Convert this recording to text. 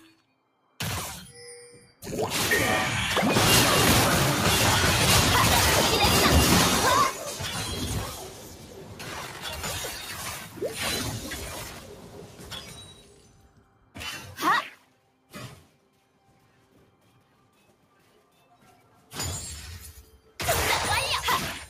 What?